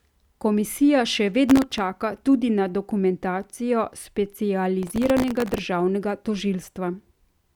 Komisija še vedno čaka tudi na dokumentacijo specializiranega državnega tožilstva.